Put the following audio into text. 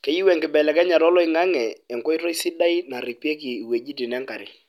keyieu enkibelekenyata oloingange enkotoi sidai naripieki eweujitin enkare.